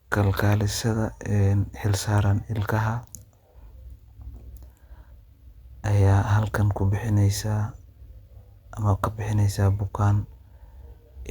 Kal kalisatha ee xeelsaran ilkaha Aya halkan kubixeneysan bukan